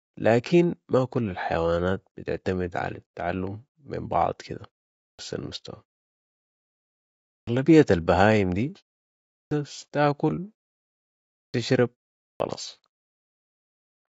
لكن ما كل الحيوانات بتعتمد على التعلم من بعض كدة بنفس المستوى .أغلبية البهايم ده كدة بس تاكل و تشرب خلاس